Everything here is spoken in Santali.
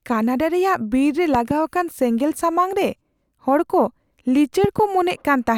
ᱠᱟᱱᱟᱰᱟ ᱨᱮᱭᱟᱜ ᱵᱤᱨ ᱨᱮ ᱞᱟᱜᱟᱣ ᱟᱠᱟᱱ ᱥᱮᱸᱜᱮᱞ ᱥᱟᱢᱟᱝᱨᱮ ᱦᱚᱲ ᱠᱚ ᱞᱤᱪᱟᱹᱲ ᱠᱚ ᱢᱚᱱᱮᱜ ᱠᱟᱱ